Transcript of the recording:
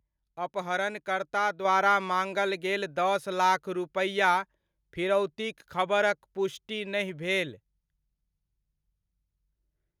अपहरणकर्ता द्वारा माङल गेल दस लाख रुपैआ फिरौतीक खबरक पुष्टि नहि भेल।